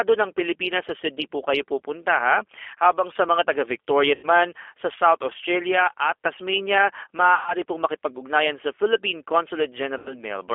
ng Pilipinas sa Sydney po kayo pupunta ha, habang sa mga taga Victoria naman, sa South Australia at Tasmania, maaari pong makipag-ugnayan sa Philippine Consulate General Melbourne.